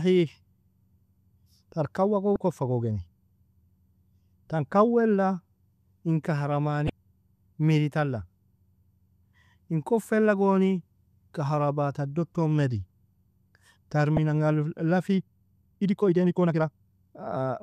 tar kawa gon kofa gon genin, tan kaweila in kahramani miri tala, in koffela goni kahraba tadoton meri, tar minan ga ala fi? Idd iko idain ko nakira,